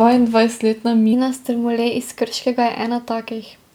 Dvaindvajsetletna Mina Strmole iz Krškega je ena takih.